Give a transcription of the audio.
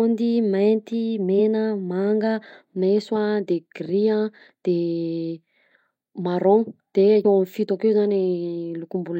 blondy, mainty, mena, manga, maiso a, de gris, de marron de akeo amin'ny fito akeo zany lokom-bolo